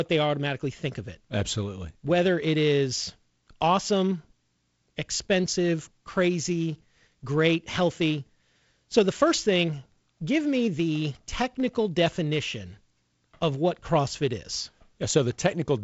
they automatically think of it. Absolutely. Whether it is awesome, expensive, crazy, great, healthy. So the first thing, give me the technical definition of what CrossFit is. Yeah, so the technical